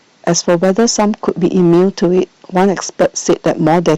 as for whether some could be immune to it one expert said more data